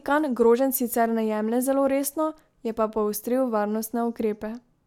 groženj sicer ne jemlje zelo resno, je pa poostril varnostne ukrepe.